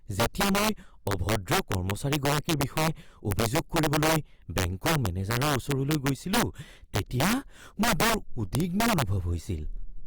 যেতিয়া মই অভদ্ৰ কৰ্মচাৰীগৰাকীৰ বিষয়ে অভিযোগ কৰিবলৈ বেংকৰ মেনেজাৰৰ ওচৰলৈ গৈছিলো তেতিয়া মোৰ বৰ উদ্বিগ্ন অনুভৱ হৈছিল।